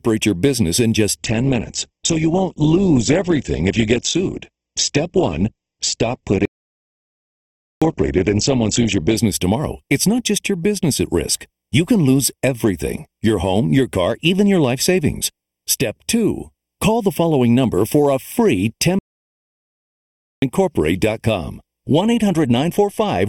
your business in just 10 minutes so you won't lose everything if you get sued. Step 1 Stop putting incorporated and someone sues your business tomorrow, it's not just your business at risk. You can lose everything your home, your car, even your life savings. Step 2 Call the following number for a free 10 incorporate.com 1 800 945